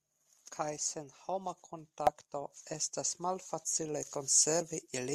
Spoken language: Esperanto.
Kaj sen homa kontakto, estas malfacile konservi